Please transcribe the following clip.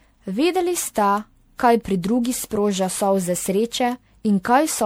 Vedeli sta, kaj pri drugi sproža solze sreče in kaj